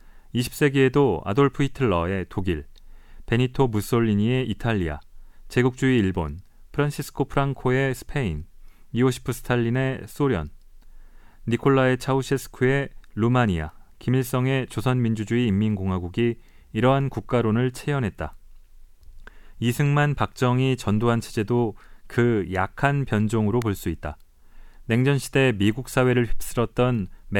20세기에도 아돌프 히틀러의 독일, 베니토 무솔리니의 이탈리아, 제국주의 일본, 프란시스코 프랑코의 스페인, 이오시프 스탈린의 소련, 니콜라의 차우셰스쿠의 루마니아, 김일성의 조선민주주의 인민공화국이 이러한 국가론을 체현했다. 이승만, 박정희, 전두환 체제도 그 약한 변종으로 볼 수 있다. 냉전 시대 미국 사회를 휩쓸었던